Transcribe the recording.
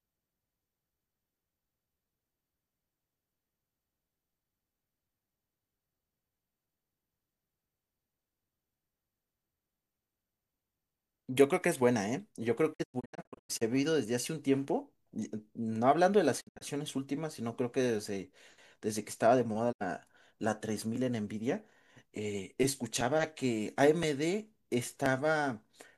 Yo creo que es buena, ¿eh? Yo creo que es buena porque se ha vivido desde hace un tiempo, y- no hablando de las generaciones últimas, sino creo que desde, desde que estaba de moda la, la 3000 en Nvidia, eh, escuchaba que AMD estaba